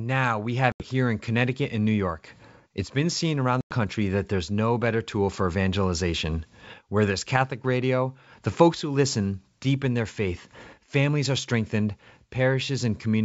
now we have here in Connecticut and New York. It's been seen around country that there's no better tool for evangelization. Where there's Catholic radio, the folks who listen deepen their faith, families are strengthened, parishes and